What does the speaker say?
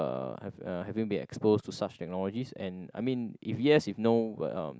uh have uh have you been exposed to such technologies and I mean if yes if no but uh